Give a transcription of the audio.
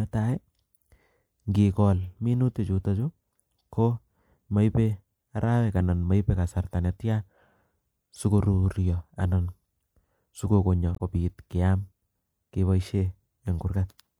netai, ngikol minutik chutochu ko maibei arawek ana komaipe kasarta netya, sikoruryo ana sikogonyo sikopit keam kepoishe eng gurgat